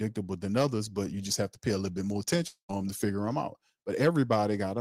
unpredictable than others, but you just have to pay a little bit more attention them to figure them out. But everybody got a